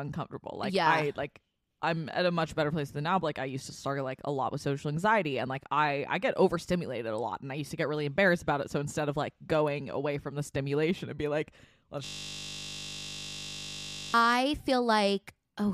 uncomfortable like yeah. i like i'm at a much better place than now but like i used to struggle like a lot with social anxiety and like i i get overstimulated a lot and i used to get really embarrassed about it so instead of like going away from the stimulation and be like let's i feel like oh